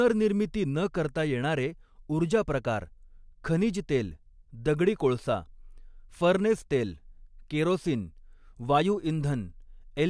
पुनर्निर्मिती न करता येणारे ऊर्जा प्रकार खनिज तेल, दगडी कोळसा, फर्नेस तेल, केरोसिन, वायू इंधन एल